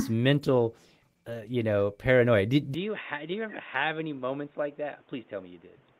mental, uh, you know, paranoia. Do, do you do you ever have any moments like that? Please tell me you did.